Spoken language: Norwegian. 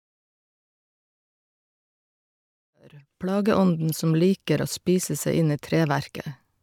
stokkmaur, også kalt hestemaur, plageånden som liker å spise seg inn i treverket?